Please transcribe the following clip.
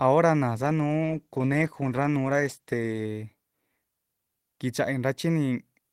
ahora náh dza núhu cunejunraa. núhuraa este gui´dxayinrachxí nin